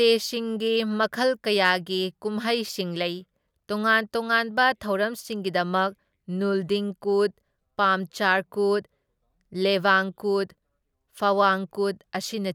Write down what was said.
ꯕꯤꯌꯦꯇꯦꯁꯤꯡꯒꯤ ꯃꯈꯜ ꯀꯌꯥꯒꯤ ꯀꯨꯝꯍꯩꯁꯤꯡ ꯂꯩ, ꯇꯣꯉꯥꯟ ꯇꯣꯉꯥꯟꯕ ꯊꯧꯔꯝꯁꯤꯡꯒꯤꯗꯃꯛ ꯅꯨꯜꯗꯤꯡ ꯀꯨꯠ, ꯄꯥꯝꯆꯥꯔ ꯀꯨꯠ, ꯂꯦꯕꯥꯡ ꯀꯨꯠ, ꯐꯥꯋꯥꯡ ꯀꯨꯠ,